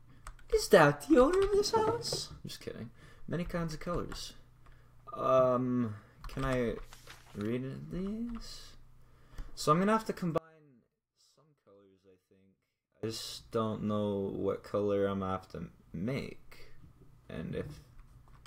Is that the owner of this house? Just kidding. Many kinds of colors. Um, can I read these? So I'm gonna have to combine just don't know what color I'm gonna have to make. And if